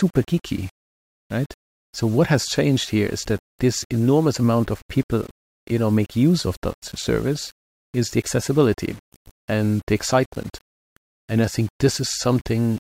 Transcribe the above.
geeky, right? So what has changed here is that this enormous amount of people, you know, make use of that service is the accessibility and the excitement. And I think this is something